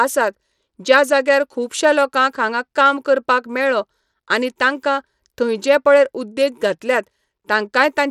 आसात ज्या जाग्यार खुबश्या लोकांक हांगा काम करपाक मेळ्ळों आनी तांकां थंय जे पळय उद्द्योग घातल्यात तांकाय